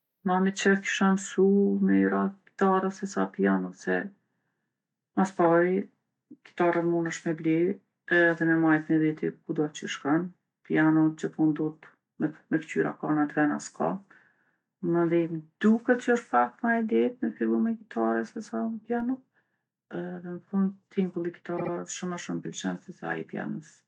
Ma me qef kisha msu me i ra gitarës sesa pijanos se mas pari gitarën munësh me ble edhe me majtë me veti kudo që shkon. Pijanon gjithmonë duhet m- me kqyr n'atë ven a ka a ska. Mandej m'duket që osht pak ma e lehtë me fillu me gitare sesa me piano Edhe n'fund tingulli i gitarës shumë ma shumë m'pëlqen sesa i pijanos.